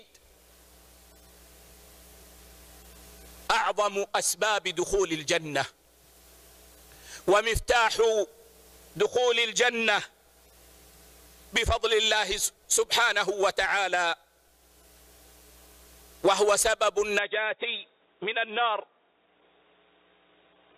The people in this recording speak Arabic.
أعظم أسباب دخول الجنة ومفتاح دخول الجنة بفضل الله سبحانه وتعالى وهو سبب النجاة من النار